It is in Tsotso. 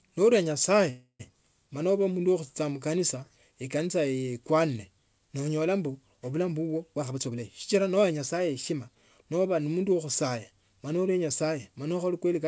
naala ube mundu wa khuchia mkanisa ekanisa nekwaamile nonyola mbu bulamu bubwa bakwaba bulayi sechira nowa nyasaye heshima nomba mundu wa khusaya. Mala ene nyasaye mala oichile kye